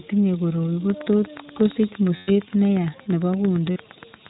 chetinye koroi kotot kosich museet neyaa nebo kundit